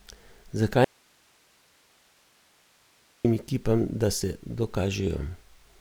Zakaj manjšim ekipam, da se dokažejo?